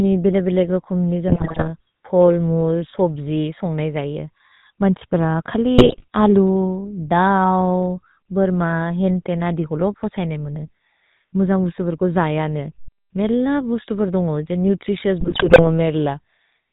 बिले बिलेक् रुकुम्नि जन्ग् पोल् मुल्, सोब्जि, सोन्ग् नै जैये। मन्छ् प्रा खलि अलु, दौ, बेर्म, हेन्तेन दिकोलो पोसएनेमेने। मुजन्ग् बुस्तुपर् को जैय ने। मेल बुस्तुपर् दुन्गो, जन्ग् नुत्रितिओउस् बुस्तुपर् दुन्गो मेल।